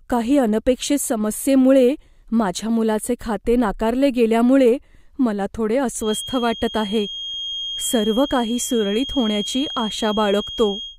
काही अनपेक्षित समस्येमुळे माझ्या मुलाचे खाते नाकारले गेल्यामुळे मला थोडे अस्वस्थ वाटत आहे, सर्व काही सुरळीत होण्याची आशा बाळगतो.